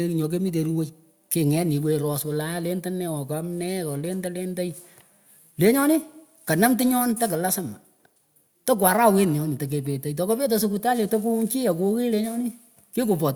nyokemitenyih nyokemitenyih ruway kinget nyih iwenyih iros wahlae lendeneh ooh kamneeh ooh lendah lnday lenyonih kanam tinyon tah kilasima tokwaret nyonih tekepetey tokeh petey sikutali takunyun chih akwinychih akuhinyih lenyonih kikupotesan